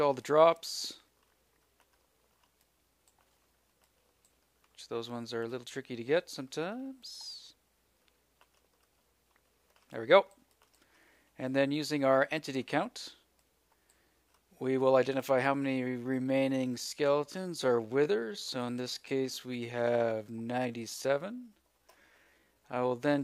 all the drops Those ones are a little tricky to get sometimes. There we go. And then using our entity count, we will identify how many remaining skeletons are withers. So in this case, we have 97. I will then